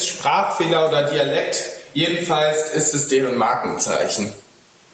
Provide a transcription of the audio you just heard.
Sprachfehler oder Dialekt, jedenfalls ist es deren Markenzeichen.